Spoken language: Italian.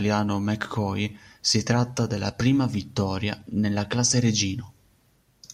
australiano McCoy si tratta della prima vittoria nella classe regina.